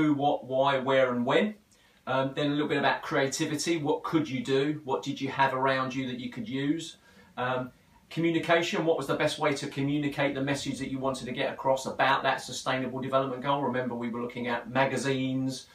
who, what, why, where, and when. Um, then a little bit about creativity what could you do, what did you have around you that you could use. Um, communication what was the best way to communicate the message that you wanted to get across about that sustainable development goal remember we were looking at magazines